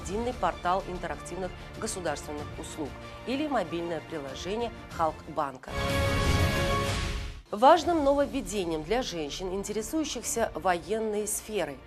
единый портал интерактивных государственных услуг или мобильное приложение Халкбанка. банка Важным нововведением для женщин, интересующихся военной сферой,